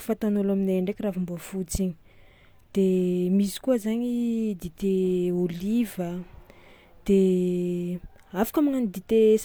fatan'ôlo aminay ndraiky ravimboafotsy igny de misy koa zagny dite ôliva de afaka magnano dite